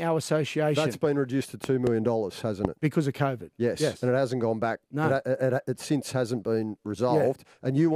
our association. That's been reduced to $2 million, hasn't it? Because of COVID. Yes. yes. And it hasn't gone back. No. It, it, it, it since hasn't been resolved. Yeah. And you